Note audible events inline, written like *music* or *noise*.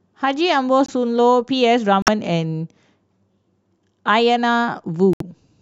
Haji Ambo Sooloh P S Raman and *unintelligible* Woo